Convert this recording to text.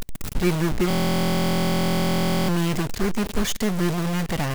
Priljubljenost meri tudi po številu nagrad.